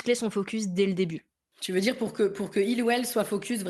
son focus dès le début tu veux dire pour que pour que il ou elle soit focus